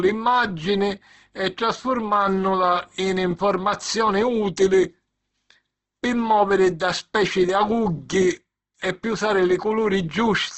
l'imàgini e trasfurmànnula in informazioni ùtili pi mòviri dda speci di agugghi e pi ùsari li culuri giusti